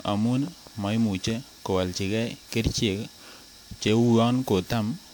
amun moimuche ko oljige kerichek che uon kotam